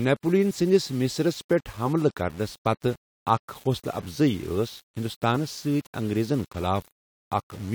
Napoleon سندِس مصرس پیٹھ حملہِ کرنس پتہٕ اكھ حوصلہٕ افضٲیی ٲس ہندوستانس سۭتۍ انگریزن خِلاف اکھ